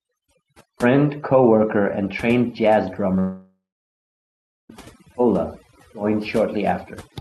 Friend, co-worker and trained jazz drummer Tola joined shortly after.